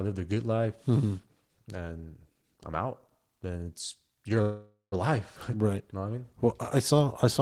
lived a good life, mm-hmm. and I'm out. Then it's your life. Right. you know what I mean? Well, I saw I saw